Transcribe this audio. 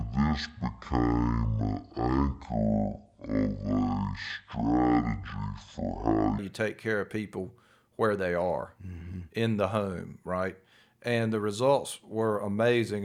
this became an anchor of a strategy for how you take care of people where they are mm-hmm. in the home, right? And the results were amazing,